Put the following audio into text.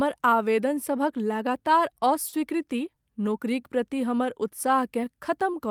हमर आवेदनसभक लगातार अस्वीकृति नौकरीक प्रति हमर उत्साहकेँ खत्म